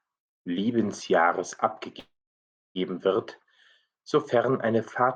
Lebensjahres abgegeben wird, sofern eine